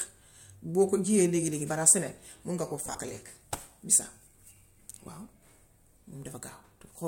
boo ko jiwee léegi-léegi balaa simen, mun nga koo fàkk lekk misaal waaw. Moom dafa gaaw, te xob